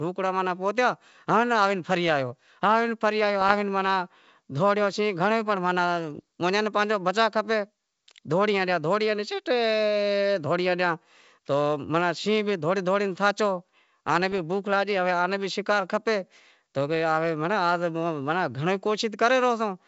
ڈھوکڑاں ماں پہتیاں ہوے ناں آئے فری آیو دہوڑیو سی گھنڑے پر ماناں انیں ناں پانجو بچا کھپے، دہوڑی دہوڑی ماناں شینہں بھی دہوڑی دہوڑی تھاچو، آ نیں بھی بھوک لاگی، ماناں آ نیں بھی شیکار کھپے تو کہ آز گھنڑو ئی کوشش کرے رہیو سوں